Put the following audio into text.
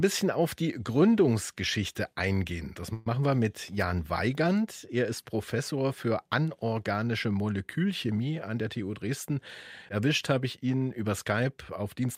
bisschen auf die Gründungsgeschichte eingehen. Das machen wir mit Jan Weigand. Er ist Professor für anorganische Molekülchemie an der TU Dresden. Erwischt habe ich ihn über Skype auf